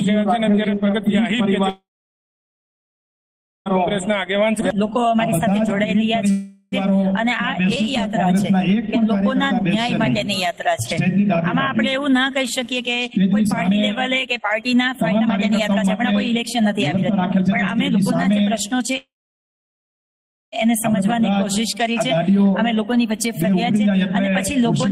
ગયા છે અને અત્યારે પ્રગતિ આહિર કે જે કોંગ્રેસના આગેવાન છે લોકો અમારી સાથે જોડાઈ રહ્યા છે અને આ એ યાત્રા છે કે લોકોના ન્યાય માટેની યાત્રા છે આમાં આપણે એવું ના કહી શકીએ કે કોઈ પાર્ટી લેવલે કે પાર્ટીના ફાયદા માટેની યાત્રા છે હમણાં કોઈ ઇલેક્શન નથી આવી રહ્યું પણ અમે લોકોના જે પ્રશ્નો છે એને સમજવાની કોશિશ કરી છે અમે લોકોની વચ્ચે ફર્યા છે અને પછી પછી લોકોની